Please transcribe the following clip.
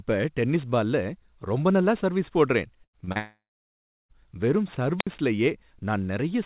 இப்ப டென்னிஸ் பால்ல ரொம்ப நல்லா சர்வீஸ் போடறேன். மேட்ச் வெறும் சர்வீஸ்லயே நான் நறைய